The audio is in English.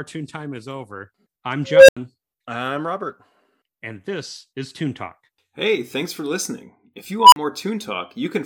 cartoon time is over. I'm John. I'm Robert. And this is Toon Talk. Hey, thanks for listening. If you more Toon Talk, you can